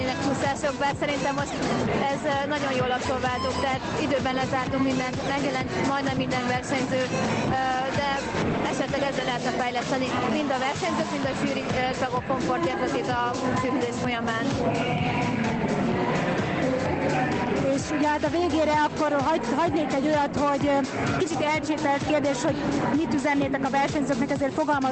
lennének csúszások, bár szerintem most ez nagyon jól abszolváltuk, tehát időben lezártunk mindent, megjelent majdnem minden versenyző de esetleg ezzel lehetne fejleszteni mind a versenyzők, mind a zsűri eh, tagok komfortérzetét a zsűrizés folyamán. És ugye hát a végére akkor hagy, hagynék egy olyat, hogy eh, kicsit elcsépelt kérdés, hogy mit üzennétek a versenyzőknek, ezért fogalmazzuk